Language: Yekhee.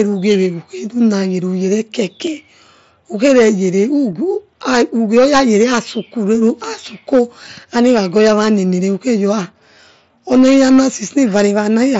wena ukherugi ewewe ukherung yene uyere keke ukhareyene uwu ha ugioya yere ha sokowa asokoniwanagoyawanenere ukneyor ha oni oyars since nirure want iresor